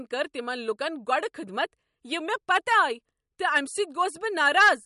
کٔر تمن لوٗکن گۄڈ خدمت یم مےٚ پتہٕ آیہ تہٕ امہ سۭتۍ گوس بہٕ ناراض۔